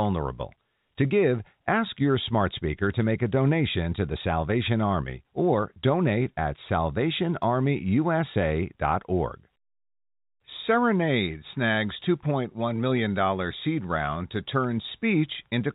vulnerable. To give, ask your smart speaker to make a donation to the Salvation Army or donate at salvationarmyusa.org. Serenade snags $2.1 million seed round to turn speech into